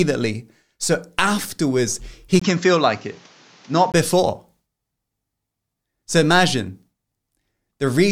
immediately. So afterwards, he can feel like it not before. So imagine the reason